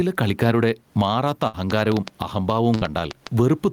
ചില കളിക്കാരുടെ മാറാത്ത അഹങ്കാരവും അഹംഭാവവും കണ്ടാൽ വെറുപ്പു തോന്നും.